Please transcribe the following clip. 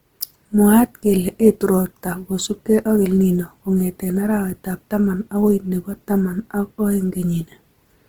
Mwaat kele etu robta kosubke ak EL Nino kong'ete arawetab taman agoi nebo taman ak oeng kenyini